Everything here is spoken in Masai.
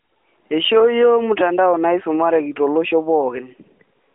Aishooyio mtandao naisumareki tolosho pookin